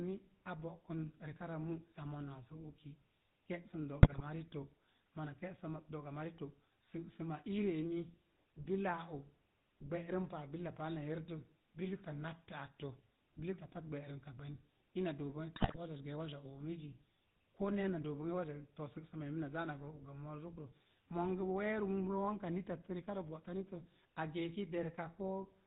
ni a bo'kun rekarə mú sə a noosən uki ke'səm do'ga mari to. Mona ke'sə do'ga mari to sə'səma iirə emi bika og gbərəm pa billa páál na yerdə. Billita nattə attə pat gbə'rəmka gbən. I doo bonge ka doo waza az gəə waza omizzi. Koneya na do̱o̱ bonge waza az a to̱o̱ sə'səma emi na záá na gəə moorə zokro. Mongo bo wəə rumro wo̱nka nittattə rekarə bo'ta nittə a geek i derka